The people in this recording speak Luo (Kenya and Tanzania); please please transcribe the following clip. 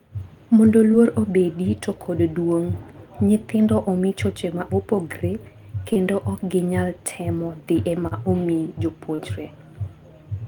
Mondo luor obedi to kod duong. Nythindo omi choche ma opogre kendo ok gi nyal temo dhi ema omi jopunjre.